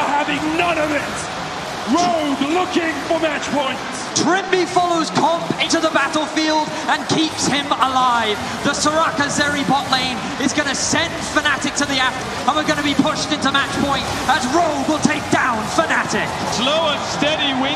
having none of it. Rogue looking for match points. Trymbi follows Comp to the battlefield and keeps him alive. The Soraka Zeri bot lane is going to send Fnatic to the afterlife, and we're going to be pushed into match point as Rogue will take down Fnatic. Slow and steady wins